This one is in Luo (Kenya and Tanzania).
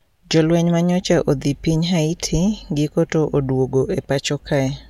Jolweny ma nyocha odhi piny Haiti giko to uduogo e pacho kae